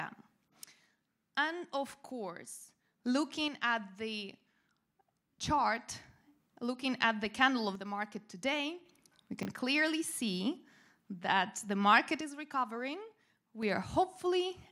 them. And of course, looking at the chart, looking at the candle of the market today, we can clearly see that the market is recovering. We are hopefully